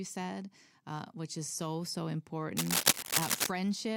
said, uh, which is so, so important. Uh, friendship.